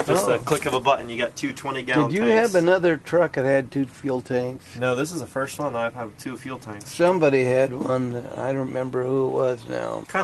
just oh. a click of a button. You got two 20 gallon Did you tanks. have another truck that had two fuel tanks? No, this is the first one I've had two fuel tanks. Somebody had one. I don't remember who it was now. Kind